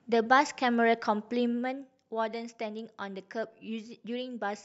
the bus camera complement wardens standing on the kerb during bus